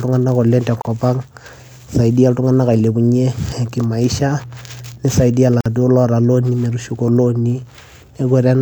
iltung'anak oleng tenkop ang isaidia iltung'anak ailepunyie kimaisha nisaidia iladuo loota iloni metushuko iloni neeku etaa ena